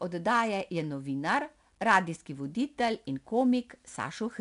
oddaje je novinar, radijski voditelj in komik Sašo